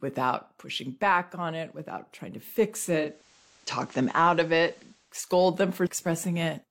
without pushing back on it, without trying to fix it, talk them out of it, scold them for expressing it.